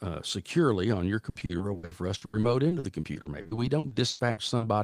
uh, securely on your computer, a way for us to remote into the computer. Maybe we don't dispatch somebody